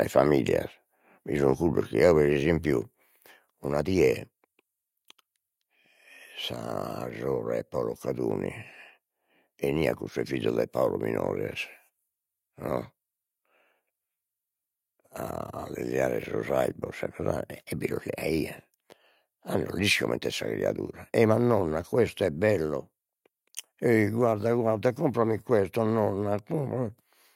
sas familias, bi sun cuddos chi eo pre esempiu una die sa sorre 'e Paolo Cadoni, 'eniat cun sos fizos de Paolo minores no, a a lis leare sos albos, sas 'odales, e bi los leaiat, tando l'ischis coment'est sa criadura, ma nonna questo è bello, e guarda guarda comprami questo nonna